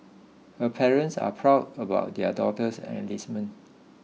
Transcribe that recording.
her parents are proud about their daughter's enlistment